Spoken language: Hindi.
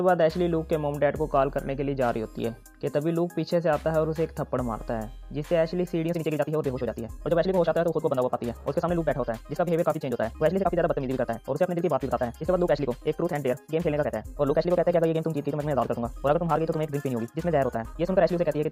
बाद एशली लूक के मोम डैड को कॉल करने के लिए जा रही होती है कि तभी लूक पीछे से आता है और उसे एक थप्पड़ मारता है जिससे एशली सीढ़ियों से नीचे गिर जाती है और बेहोश हो जाती है और जब एशली को होश आता है तो वो खुद को बंधा हुआ पाती है और उसके सामने लूक बैठा होता है होता है जिसका बिहेवियर काफ़ी चेंज होता है वो एशली से काफ़ी ज़्यादा बदतमीजी भी करता है और उसे अपने दिल की बात भी बताता है इसके बाद लूक एशली को एक ट्रूथ एंड डेयर गेम खेलने का कहता है और लूक एशली को कहता है कि अगर ये गेम तुम जीत गई तो मैं तुम्हें आज़ाद कर दूंगा और अगर तुम हार गई तो तुम्हें एक ड्रिंक पीनी होगी जिसमें जहर होता है ये सुनकर एशली उसे कहती है कि